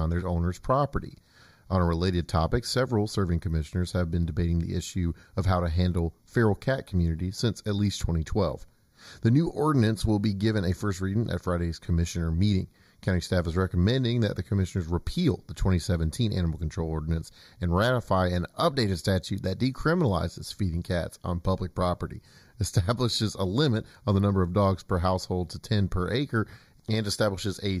their owner's property. On a related topic, several serving commissioners have been debating the issue of how to handle feral cat communities since at least 2012. The new ordinance will be given a first reading at Friday's commissioner meeting. County staff is recommending that the commissioners repeal the 2017 animal control ordinance and ratify an updated statute that decriminalizes feeding cats on public property, establishes a limit on the number of dogs per household to 10 per acre, and establishes a